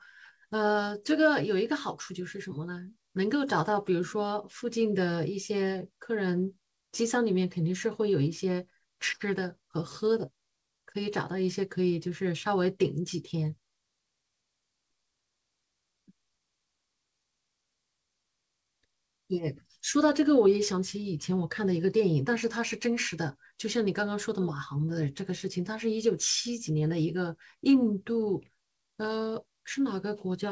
呃，这个有一个好处就是什么呢？能够找到，比如说附近的一些客人，机舱里面肯定是会有一些吃的和喝的，可以找到一些可以就是稍微顶几天。说到这个，我也想起以前我看的一个电影，但是它是真实的，就像你刚刚说的马航的这个事情，它是一九七几年的一个印度，呃，是哪个国家？